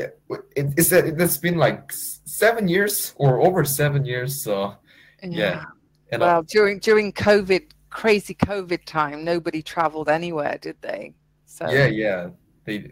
it, it's it's been like seven years or over seven years so yeah, yeah. And well I, during during covid crazy covid time nobody traveled anywhere did they so yeah yeah they